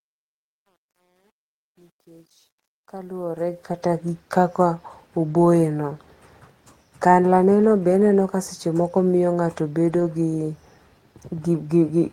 Gini ahero ahinya nikech kaluore kata gi kaka oboye no. Color ne no be aneno ka seche moko miyo ng'ato bedo gi gi gi gi